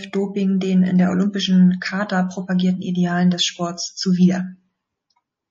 Doping den in der Olympischen Charta propagierten Idealen des Sports zuwider.